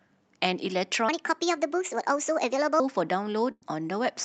an electronic copy of the books will also available for download on the